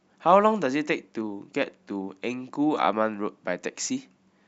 how long does it take to get to Engku Aman Road by taxi